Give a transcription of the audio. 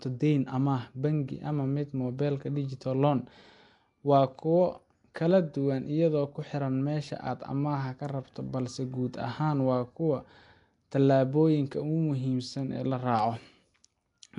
deyn amaah bangi ama mid mobilka digital loan waa kuwo kala duwan iyadoo ku xiran meesha aad amaahda ka rabto, balse guud ahaan waa kuwan tallaabooyinka muhiimka ah ee la raaco: